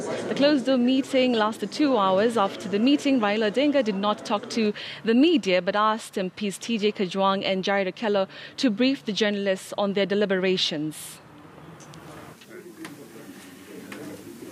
The closed door meeting lasted two hours. After the meeting, Raila Odinga did not talk to the media but asked MPs TJ Kajwang Wang and Jared Okello to brief the journalists on their deliberations.